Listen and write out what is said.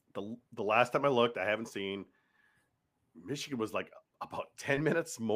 the the last time I looked, I haven't seen Michigan was like about 10 minutes